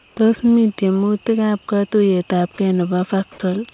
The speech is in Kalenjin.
Tos mi tiemutikap katuiyet ap gei nepo Vactal?